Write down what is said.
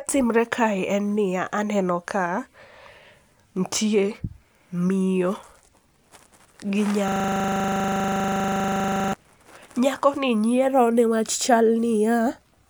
Gimatimre kae en niya aneno ka nitie miyo gi nyako nyakoni nyiero niwach chal niya,